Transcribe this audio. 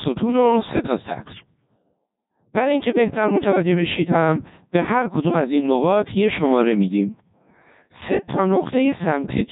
ستون و سه تا سطر برای اینکه بهتر متوجه بشید هم به هر کدوم از این نقاط یه شماره میدیم سه تا نقطه سمت